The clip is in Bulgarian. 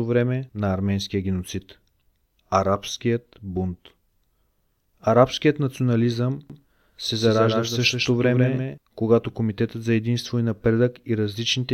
време на арменския геноцид – арабският бунт. Арабският национализъм се заражда в същото време, когато Комитетът за единство и напредък и различните